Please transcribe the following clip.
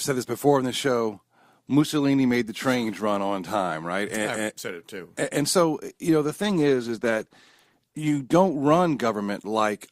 said this before in the show. Mussolini made the trains run on time, right? And, I said it too. And so, you know, the thing is, is that you don't run government like